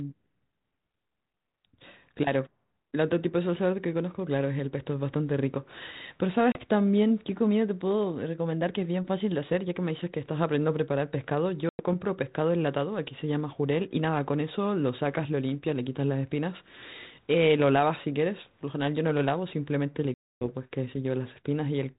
claro, el otro tipo de salsa verde que conozco, claro, es el pesto, es bastante rico. Pero sabes que también qué comida te puedo recomendar que es bien fácil de hacer, ya que me dices que estás aprendiendo a preparar pescado. Yo compro pescado enlatado, aquí se llama jurel, y nada, con eso lo sacas, lo limpias, le quitas las espinas, eh, lo lavas si quieres. Por lo general yo no lo lavo, simplemente le pues qué sé yo, las espinas y el,